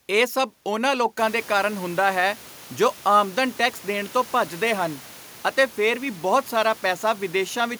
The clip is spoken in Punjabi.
ਇਹ ਸਭ ਉਨ੍ਹਾਂ ਲੋਕਾਂ ਦੇ ਕਾਰਨ ਹੁੰਦਾ ਹੈ ਜੋ ਆਮਦਨ ਟੈਕਸ ਦੇਣ ਤੋਂ ਭੱਜਦੇ ਹਨ ਅਤੇ ਫਿਰ ਵੀ ਬਹੁਤ ਸਾਰਾ ਪੈਸਾ ਵਿਦੇਸ਼ਾਂ ਵਿੱਚ